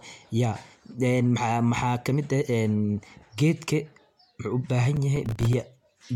maxa kamid eh gedka muxu ubahan yehe biya,